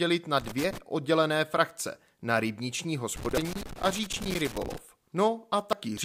dělit na dvě oddělené frakce – na rybniční hospodaření a říční rybolov. No a taky